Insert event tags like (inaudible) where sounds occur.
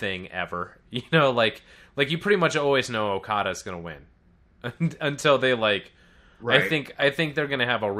thing ever (laughs) you know like like you pretty much always know okada's gonna win (laughs) until they like right. i think i think they're gonna have a